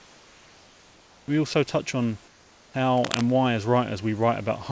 We also touch on how and why, as writers, we write about